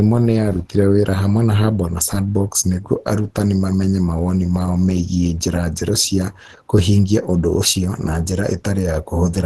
ĩmwe nĩ yarutire wĩra hamwe na hub on a sandbox nĩguo arutani mamenye mawoni mao megiĩ njĩra njerũ cia kũhingia ũndũ ũcio na njĩra ĩtarĩ ya kũhũthĩra